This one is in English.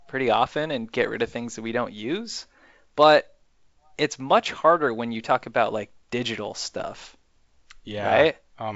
pretty often and get rid of things that we don't use. But it's much harder when you talk about, like, digital stuff. Yeah. Right? Oh,